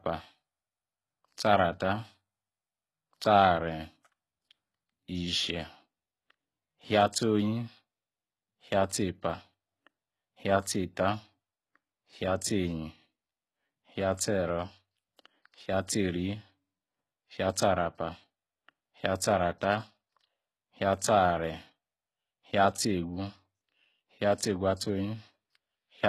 tsiarata, tsiaranyi, ishie, ishie atonyi, isie atiepa, ishie-atieta, ishie-atienyin, ishie-atiero, ishie-ateiri, ishie atiarapa, ishie-atiarata, ishie-ateirnyi, ishie-atiugu, ishie-ategu-ationyi,